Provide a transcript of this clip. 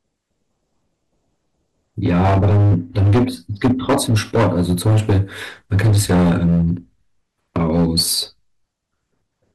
Ja, aber dann, dann gibt es gibt trotzdem Sport. Also zum Beispiel, man kennt es ja ähm, aus